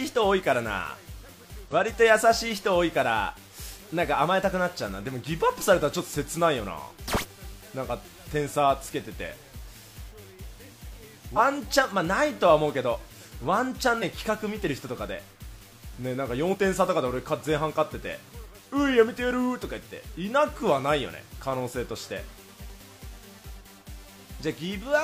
い人多いからな割と優しい人多いからなんか甘えたくなっちゃうなでもギブアップされたらちょっと切ないよななんか点差つけててワンチャンまあないとは思うけどワンチャンね企画見てる人とかでねなんか4点差とかで俺前半勝ってて「ういやめてやる」とか言っていなくはないよね可能性としてじゃあギブア